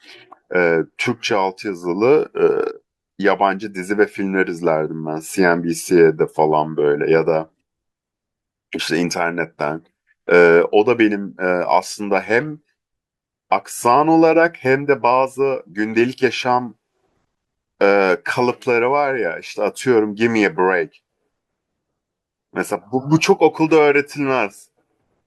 e, Türkçe altyazılı e, yabancı dizi ve filmler izlerdim ben. CNBC'de falan böyle ya da işte internetten. E, o da benim e, aslında hem aksan olarak hem de bazı gündelik yaşam e, kalıpları var ya işte atıyorum Give me a break. Mesela bu, bu çok okulda öğretilmez.